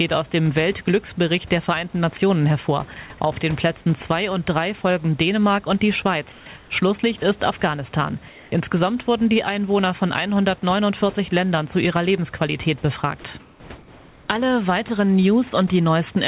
geht aus dem Weltglücksbericht der Vereinten Nationen hervor. Auf den Plätzen zwei und drei folgen Dänemark und die Schweiz. Schlusslicht ist Afghanistan. Insgesamt wurden die Einwohner von 149 Ländern zu ihrer Lebensqualität befragt. Alle weiteren News und die neuesten